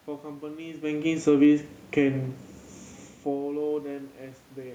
for companies banking service can follow them as they